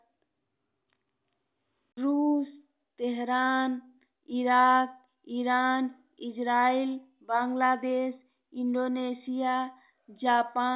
रूस, Tehran, Iraq, Iran, Israel, Bangladesh, Indonesia, Japan,